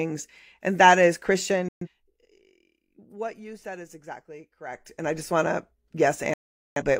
things, and that is, Christian what you said is exactly correct. And I just want to yes and bit